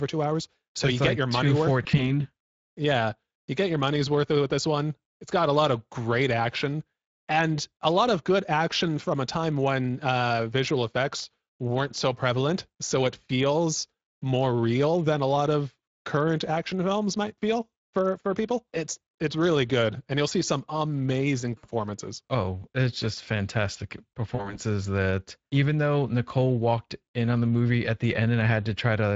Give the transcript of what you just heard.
two hours. So it's you like get your money worth. Fourteen. Yeah, you get your money's worth with this one. It's got a lot of great action and a lot of good action from a time when uh, visual effects weren't so prevalent. So it feels more real than a lot of current action films might feel for for people. It's it's really good, and you'll see some amazing performances. Oh, it's just fantastic performances that even though Nicole walked in on the movie at the end and I had to try to